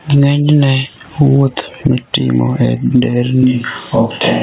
Ng'enyne, wuoth mitimo e nderni ok tek.